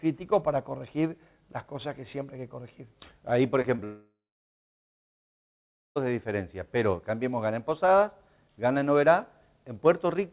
crítico para corregir las cosas que siempre hay que corregir. Ahí, por ejemplo, de diferencia, pero cambiemos, gana en Posadas, gana en Oberá, en Puerto Rico